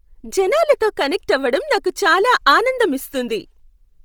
జనాలతో కనెక్ట్ అవ్వడం నాకు చాలా ఆనందం ఇస్తుంది.